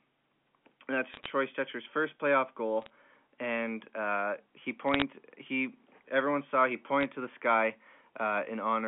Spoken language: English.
That's Troy Stecher's first playoff goal, and uh, he point he everyone saw he pointed to the sky uh, in honor